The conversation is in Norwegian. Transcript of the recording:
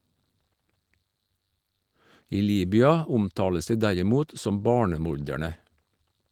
I Libya omtales de derimot som «barnemorderne».